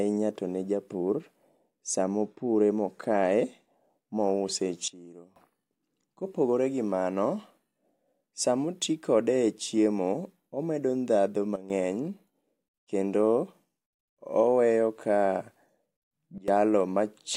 ahinya to ne japur, samopure, mokaye, mouse e chiro. Kopogore gi mano, samoti kode e chiemo, omedo ndhadhu mang'eny kendo oweyo ka jalo machamo